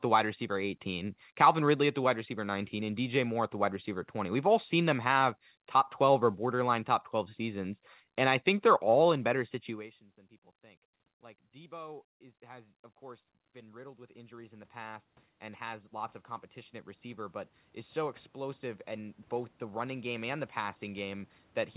the wide receiver 18, Calvin Ridley at the wide receiver 19, and DJ Moore at the wide receiver 20. We've all seen them have top 12 or borderline top 12 seasons. And I think they're all in better situations than people think. Like Deebo is has of course been riddled with injuries in the past and has lots of competition at receiver, but is so explosive in both the running game and the passing game that he has